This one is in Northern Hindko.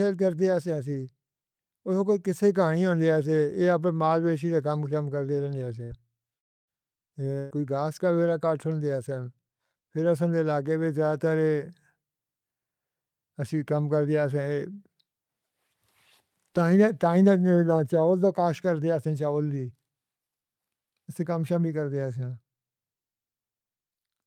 شیلا کردے نیں۔ ایسی کہانی ہوندی جیویں اب مال بہسی کام کر دیندی اے۔ ایسے گھاس دا وغیرہ کٹ دتی پھر لگّے وی۔ چاہندے رہے اسی کم کر دیندے سی۔ تائیں تائیں نے چاول کاشت کردے نیں، چاول وی کم کردے نیں۔